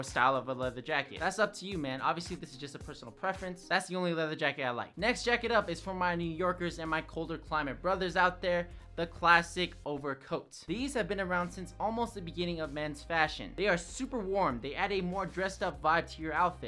style of a leather jacket. That's up to you, man. Obviously, this is just a personal preference. That's the only leather jacket I like. Next jacket up is for my New Yorkers and my colder climate brothers out there the classic overcoat. These have been around since almost the beginning of men's fashion. They are super warm, they add a more dressed up vibe to your outfit,